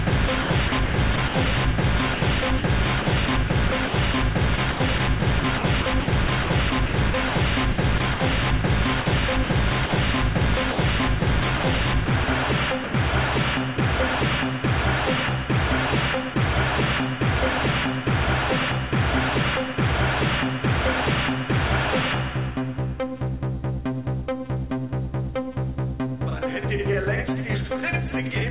es ergeben